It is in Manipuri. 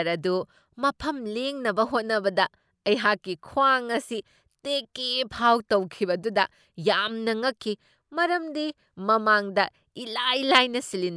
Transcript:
ꯑꯗꯨ ꯃꯐꯝ ꯂꯦꯡꯅꯕ ꯍꯣꯠꯅꯕꯗ ꯑꯩꯍꯥꯛꯀꯤ ꯈ꯭ꯋꯥꯡ ꯑꯁꯤ ꯇꯦꯛꯀꯦ ꯐꯥꯎꯕ ꯇꯧꯈꯤꯕꯗꯨꯗ ꯌꯥꯝꯅ ꯉꯛꯈꯤ, ꯃꯔꯝꯗꯤ ꯃꯃꯥꯡꯗ ꯏꯂꯥꯏ ꯂꯥꯏꯅ ꯁꯤꯂꯤꯟꯗꯔ